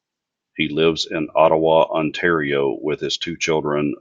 He lives in Ottawa, Ontario with his two children,